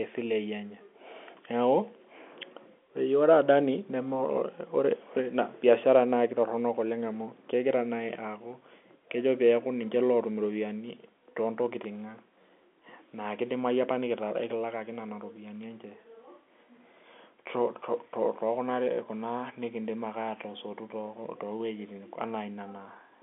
silei enye, neaku ore adani nemee ore biashara enye naa ketoronok oleng amu kegira naii aaku kejo peaku ninche lootum iropiyiani too ntokitin aang' naa keidimai apa nikitalakaki nenia iropiyiani enche too kuna nikindim akae aatosot too wejitin anaa nena